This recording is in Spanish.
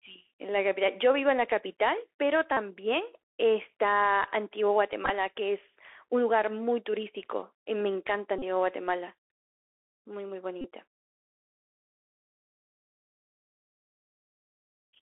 sí, en la capital. Yo vivo en la capital, pero también está Antigua Guatemala, que es un lugar muy turístico. Y me encanta Antigua Guatemala. Muy, muy bonita.